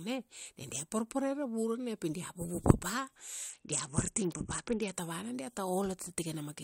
na, na dia parpare ra vura na pi dia vuvu papa, dia varting papapi diata vana diata olo tatikana